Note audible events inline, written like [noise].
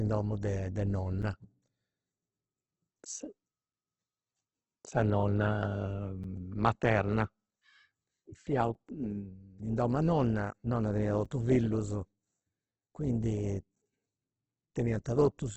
in domu de de nonna, [hesitation] sa nonna [hesitation] materna, fiaus in dom'e nonna, nonna teniat ottu fillus quindi teniant totus